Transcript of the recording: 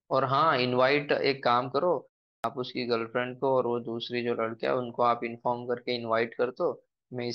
और हाँ इनवाइट एक काम करो आप उसकी गर्लफ्रेंड को और वो दूसरी जो लड़का है उनको आप इन्फॉर्म करके इनवाइट कर दो मैं